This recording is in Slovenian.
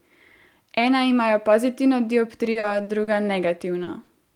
Ena imajo pozitivno dioptrijo, druga negativno.